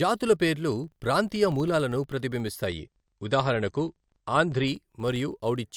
జాతుల పేర్లు ప్రాంతీయ మూలాలను ప్రతిబింబిస్తాయి, ఉదాహరణకు, ఆంధ్రి మరియు ఔడిచ్యా.